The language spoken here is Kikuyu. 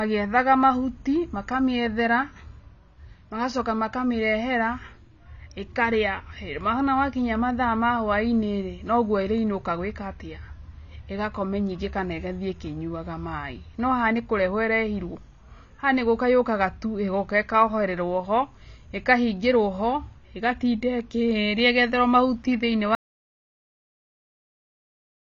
magĩethaga mahuti, makamĩethera, magacoka makamĩrehera ĩkarĩa, he, wonamakinyia mathaa ma hwainĩ rĩ, noguo ĩrĩinũka gwĩka atĩa, ĩgakome kana ningĩ ĩgathiĩ ĩkĩnyuaga maĩ, no haha nĩkũrehwo ĩrehirwo, haha nĩgũka yũkaga tu ĩgoka ĩkohererwo ho, ikahingĩrwo ho, ĩgatinda ĩkĩĩrĩa ĩgetherwo mahuti thĩinĩ wa ĩkainũka